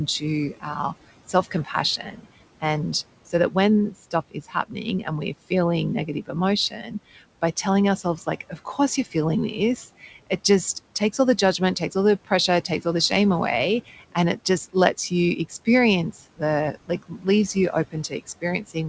into our self compassion. And so that when stuff is happening and we're feeling negative emotion, by telling ourselves, like, of course you're feeling this, it just takes all the judgment, takes all the pressure, takes all the shame away. And it just lets you experience the, like, leaves you open to experiencing whatever